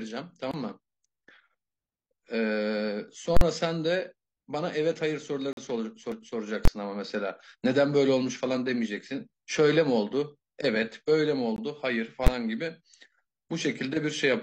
vereceğim tamam mı? Ee, sonra sen de bana evet hayır soruları sor- soracaksın ama mesela. Neden böyle olmuş falan demeyeceksin. Şöyle mi oldu? Evet. Böyle mi oldu? Hayır falan gibi. Bu şekilde bir şey